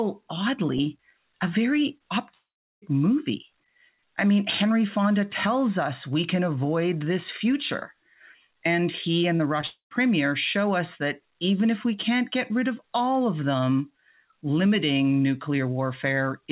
oddly a very optimistic movie. I mean, Henry Fonda tells us we can avoid this future. And he and the Russian premier show us that even if we can't get rid of all of them, limiting nuclear warfare